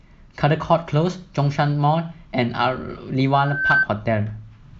Caldecott Close Zhongshan Mall and Aliwal Park Hotel